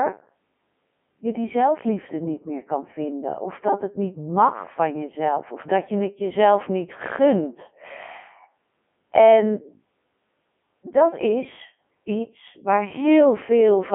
je die zelfliefde niet meer kan vinden, of dat het niet mag van jezelf, of dat je het jezelf niet gunt. En dat is iets waar heel veel